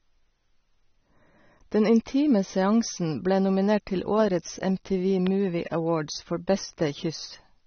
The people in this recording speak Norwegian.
Den intime seansen ble nominert til årets MTV Movie Awards for beste kyss.